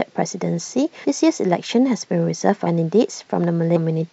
presidency this year's election has been reserved for candidates from the Malay community